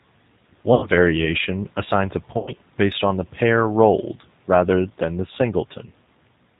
One variation assigns a point based on the pair rolled, rather than the singleton.